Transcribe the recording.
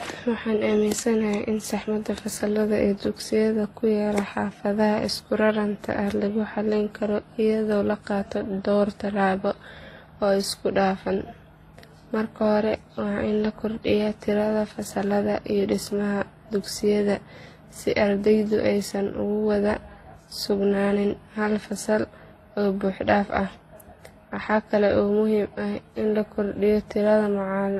Waxaan aaminsanahay in saxmada fasallada ee dugsiyada ku yaalla xaafadaha isku raranta ah lagu xallin karo iyadoo la qaato dhowr tallaabo oo isku dhafan. Marka hore waa in la kordhiyaa tirada fasallada iyo dhismaha dugsiyada si ardaydu aysan ugu wada sugnaanin hal fasal oo buux dhaaf ah. Waxaa kale oo muhiim ah in la kordhiyo tirada